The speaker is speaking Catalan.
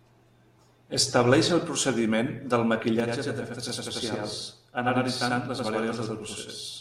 Estableix el procediment del maquillatge d'efectes especials analitzant les variables del procés.